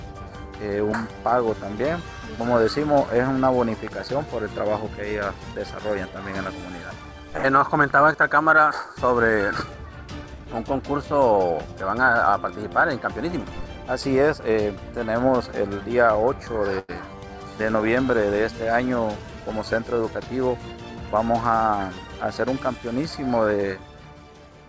eh, un pago también. Como decimos, es una bonificación por el trabajo que ellas desarrollan también en la comunidad. Eh, nos comentaba esta cámara sobre un concurso que van a, participar en campeonismo. Así es, tenemos el día 8 de, de noviembre de este año como centro educativo vamos a, hacer un campeonísimo de,